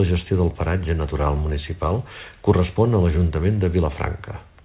la gestió del paratge natural municipal correspon a l'Ajuntament de Vilafranca.